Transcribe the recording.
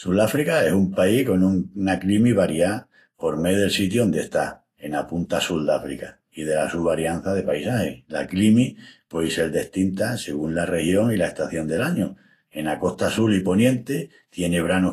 Suláfrica es un país con una climi variá, por mé del sitiu ondi está, ena punta sul d'África i dela su variança de paisagis. La climi puei sel destinta sigún la región i la estación del añu. Ena costa sul i ponienti, tien branus